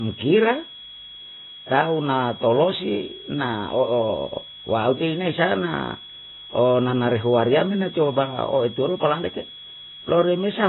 um kira ta u na toloasi, na o wauti inae sa na, onanare huariyam me na coba o i turue palang le ke. kalu remesa